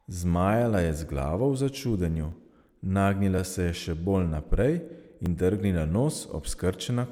Zmajala je z glavo v začudenju, nagnila se je še bolj naprej in drgnila nos ob skrčena